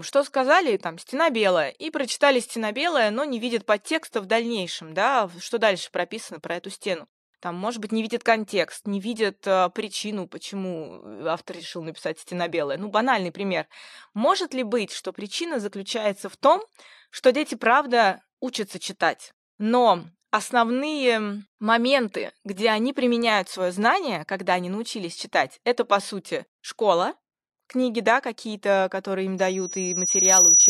что сказали, там, стена белая, и прочитали стена белая, но не видят подтекста в дальнейшем, да, что дальше прописано про эту стену там, может быть, не видят контекст, не видят э, причину, почему э, автор решил написать «Стена белая». Ну, банальный пример. Может ли быть, что причина заключается в том, что дети, правда, учатся читать, но основные моменты, где они применяют свое знание, когда они научились читать, это, по сути, школа, книги, да, какие-то, которые им дают, и материалы,